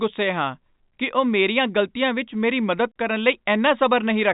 ਗੁੱਸੇ ਹਾਂ ਕਿ ਉਹ ਮੇਰੀਆਂ ਗ਼ਲਤੀਆਂ ਵਿੱਚ ਮੇਰੀ ਮਦਦ ਕਰਨ ਲਈ ਇੰਨਾ ਸਬਰ ਨਹੀਂ